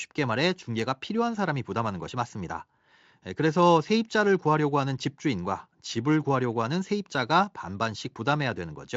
쉽게 말해 중개가 필요한 사람이 부담하는 것이 맞습니다. 그래서 세입자를 구하려고 하는 집주인과 집을 구하려고 하는 세입자가 반반씩 부담해야 되는 거죠.